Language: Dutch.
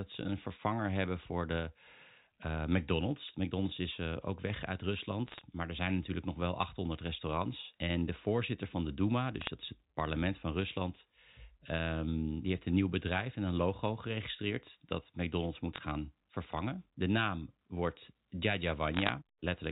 dat ze een vervanger hebben voor de McDonald's. McDonald's is ook weg uit Rusland, maar er zijn natuurlijk nog wel 800 restaurants. En de voorzitter van de Duma, dus dat is het parlement van Rusland, ehm, die heeft een nieuw bedrijf en een logo geregistreerd dat McDonald's moet gaan vervangen. De naam wordt Djadja Vanya. Letterlijk